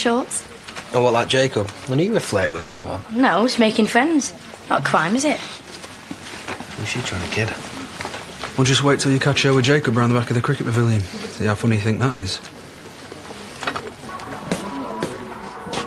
shorts. Oh, what, like Jacob? I knew you were flirting with before. No, just making friends. Not a crime, is it? Who's she trying to kid? Well, just wait till you catch her with Jacob round the back of the cricket pavilion. See how funny you think that is.